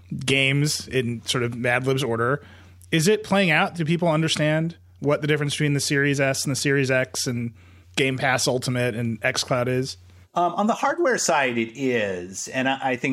games in sort of Mad Libs order. Is it playing out? Do people understand what the difference between the Series S and the Series X and Game Pass Ultimate and X Cloud is? Um, on the hardware side, it is. And I, I think